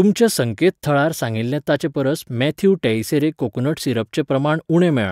तुमच्या संकेतथळार सांगिल्लें ताचे परस मॅथ्यू टेइसेरे कोकोनट सिरपचें प्रमाण उणें मेळ्ळां.